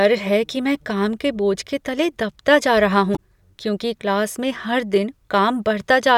डर है कि मैं काम के बोझ तले मैं दबता जा रहा क्योंकि क्लास में हर दिन काम बढ़ता जा